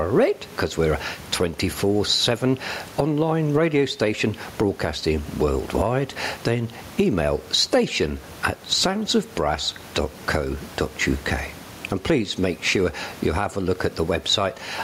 direct, because we're a 24 7 online radio station broadcasting worldwide, then email station at soundsofbrass.co.uk. And please make sure you have a look at the website